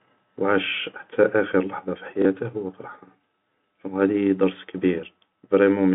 و عاش حتى اخر لحضة في حياته و هو فرحان, جونغ هادي درس كبير, فريمون